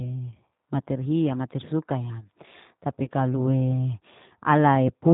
materhia luka ya tapi kalue alae